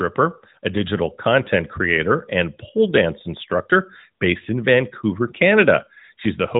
stripper, a digital content creator, and pole dance instructor based in Vancouver, Canada. She's the